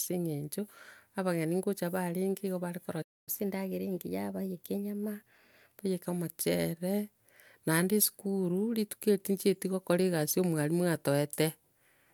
ase eng'encho abageni ngocha baarenge, igo barekorosia endagera engiya, baiyeke enyama, baiyeke omoche- e- re, naende esukuru rituko erio tinchieti kogora egasi omwarimu atoete.